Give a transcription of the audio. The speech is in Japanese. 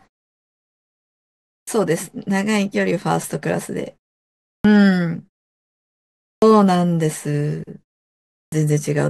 そうです。長い距離ファーストクラスで。ん。そうなんです。全然違う